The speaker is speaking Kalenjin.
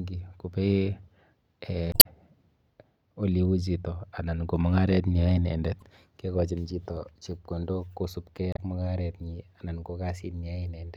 ko bee um ole uu chito anan ko mung'aret ne yoe inendet, kikochin chito chepkondok kosupkei mung'arenyi anan ko kasit ne yoe inendet,